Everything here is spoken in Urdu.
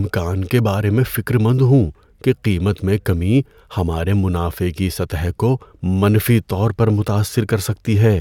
امکان کے بارے میں فکر مند ہوں کہ قیمت میں کمی ہمارے منافع کی سطح کو منفی طور پر متاثر کر سکتی ہے۔